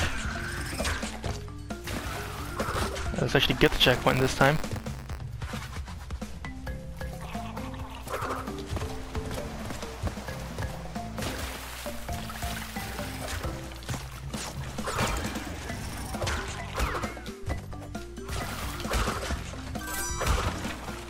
Let's actually get the checkpoint this time.